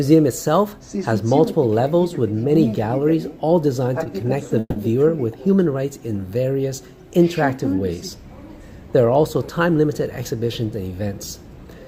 museum itself has multiple levels with many galleries, all designed to connect the viewer with human rights in various interactive ways. There are also time limited exhibitions and events.